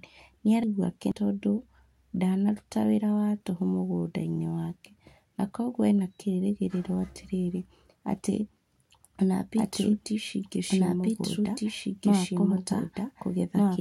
nĩ araigua tondũ ndanaruta wĩra wa tũhũ mũgũnda-inĩ wake. Na koguo ena kĩrĩgĩrĩro atĩrĩrĩ, atĩ ona mbiti ruti icio ingĩ ciĩ mũgũnda, no akũhota kũgetha